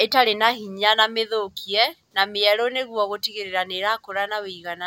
ĩtarĩ na hinya na mĩthũkie na mĩerũ nĩguo gũtigĩrĩra nĩrakũra na ũigananu